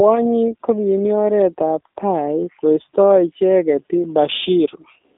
Kwonyik kokimi oret ab tai koisto icheket Bashir.